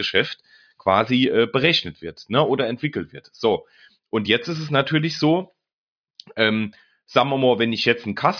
quasi äh, berechnet wird ne, oder entwickelt wird. So, und jetzt ist es natürlich so, ähm, sagen wir mal, wenn ich jetzt einen